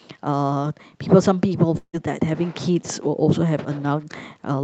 uh people some people that having kids will also have a now a